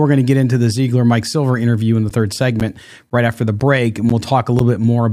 we're going to get into the Ziegler Mike Silver interview in the third segment right after the break, and we'll talk a little bit more